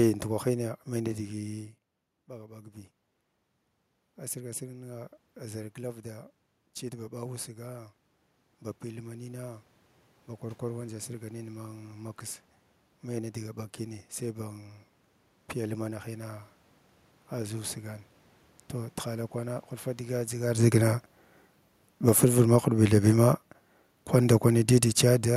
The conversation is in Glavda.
ndukwahiniyi mai nidigii ɓagha ɓagbi asvga sirg ningha zir glavda chiyit ba ɓa ussugaa piyal nanina ba kwa kww wandʒa sirga ning maks mai nuduga ɓag kini sai ba piyalnanina aʒ ussugan toh tuhala kwana hulfu digi ndʒighar ndʒiʒna ba firvid mahiɗibima kranda kwani dida chadaa,